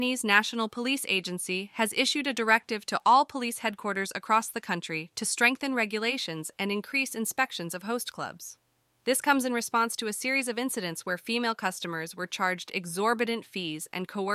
National Police Agency has issued a directive to all police headquarters across the country to strengthen regulations and increase inspections of host clubs. This comes in response to a series of incidents where female customers were charged exorbitant fees and coerced